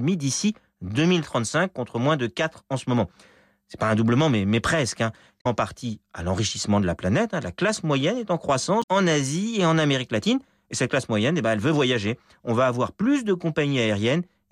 demi d'ici 2035 contre moins de 4 en ce moment. C'est pas un doublement, mais, presque. Hein. en partie à l'enrichissement de la planète. Hein. La classe moyenne est en croissance en Asie et en Amérique latine. Et cette classe moyenne, eh ben, elle veut voyager. On va avoir plus de compagnies aériennes